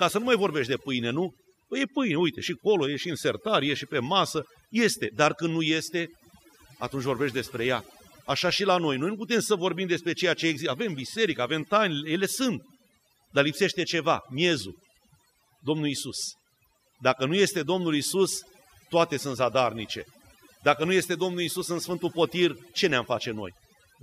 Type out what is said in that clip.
casă, nu mai vorbești de pâine, nu? Păi e pâine, uite, și colo, e și în sertar, e și pe masă, este. Dar când nu este, atunci vorbești despre ea. Așa și la noi. Noi nu putem să vorbim despre ceea ce există. Avem biserică, avem taini, ele sunt. Dar lipsește ceva, miezul. Domnul Isus. Dacă nu este Domnul Isus, toate sunt zadarnice. Dacă nu este Domnul Isus în Sfântul Potir, ce ne-am face noi?